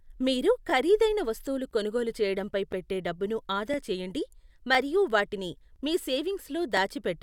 మీరు ఖరీదైన వస్తువులు కొనుగోలు చేయడంపై పెట్టే డబ్బును ఆదా చేయండి మరియు వాటిని మీ సేవింగ్స్లో దాచిపెట్టండి.